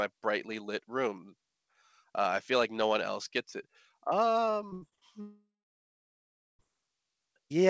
my brightly lit room. Uh, I feel like no one else gets it. Um, Yeah,